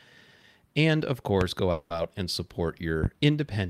And of course, go out and support your independent